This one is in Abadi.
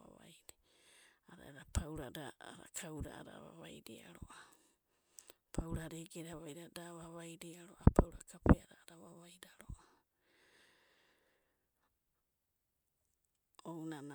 vavaivai, a'adada paurada kauda'adada ava'vairoava. Paurada ege'dada vaida da avavai'roava paurada kauda a'adada, ounanai